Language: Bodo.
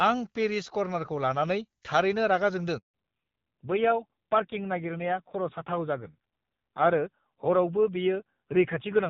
आं पेरिस कर्नारखौ लानानै थारैनो रागा जोंदों। बैयाव पार्किं नागिरनाया खर' साथाव जागोन, आरो हरावबो बेयो रैखाथि गोनां